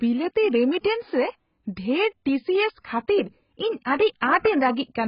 ᱵᱤᱞᱟᱹᱛᱤ ᱨᱮᱢᱤᱴᱮᱱᱥ ᱨᱮ ᱰᱷᱮᱨ ᱴᱤ ᱥᱤ ᱥ ᱠᱷᱟᱹᱛᱤᱨ ᱤᱧ ᱟᱹᱰᱤ ᱟᱸᱴ ᱤᱧ ᱨᱟᱹᱜᱤᱜ